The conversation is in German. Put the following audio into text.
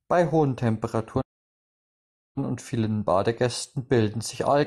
Bei hohen Temperaturen und vielen Badegästen bilden sich Algen